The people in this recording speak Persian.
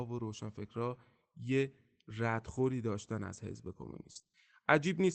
و روشنفکرا یه ردخوری داشتن از حزب کمونیست عجیب نیست